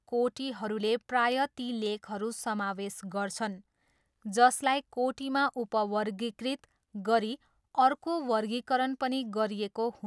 कोटीहरूले प्राय ती लेखहरू समावेश गर्छन् जसलाई कोटीमा उपवर्गीकृत गरी अर्को वर्गीकरण पनि गरिएको